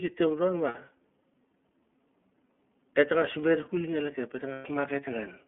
gita vodonwa eterngas werklakep eterngas market ngan